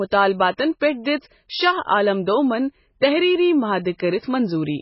مُطالباتن پیٹھ دِژ شاہ آلم دومن تحریری محادٕ كرِتھ منظوری ۔